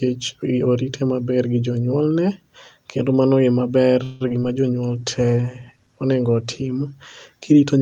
nikech orite maber gi jonyuolne , kendo mano e maber gima jonyuol te onego otim kirito